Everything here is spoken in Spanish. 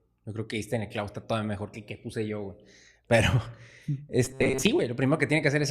Yo creo que diste en el clavo está todavía mejor que el que puse yo, güey. Pero, este, sí, güey, lo primero que tiene que hacer ese